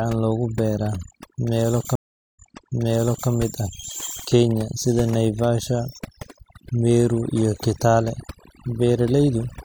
loogu beeraa meelo ka mid ah Kenya sida Naivasha, Meru, iyo Kitale. Beeralayda